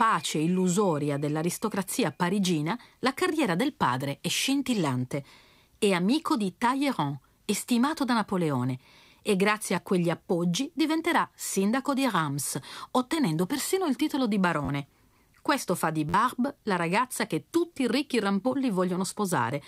pace illusoria dell'aristocrazia parigina, la carriera del padre è scintillante. È amico di Talleyrand, estimato da Napoleone, e grazie a quegli appoggi diventerà sindaco di Rams, ottenendo persino il titolo di barone. Questo fa di Barbe la ragazza che tutti i ricchi rampolli vogliono sposare,